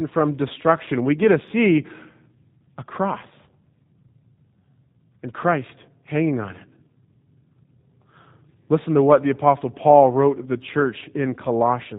from destruction. We get to see a cross and Christ hanging on it. Listen to what the Apostle Paul wrote the church in Colossians.